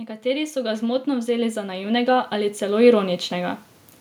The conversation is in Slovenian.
Nekateri so ga zmotno vzeli za naivnega ali celo ironičnega.